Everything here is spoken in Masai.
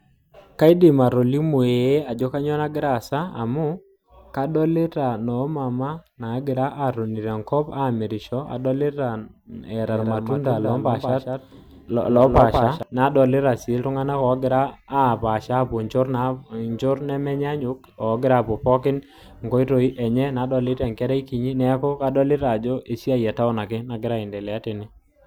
Kaidim atolimu ee ajo kainyioo nagira aasa, kadolita noo mama naagira aatoni tenkop, eeta ilmatunda lopaasha, nadolita sii iltunganak oogira apaasha apuo nchot, nemenyaanyuk, nadolita enkerai kinyi. neeku, kadolita Ajo esiai e taon ake nagira aendelea tene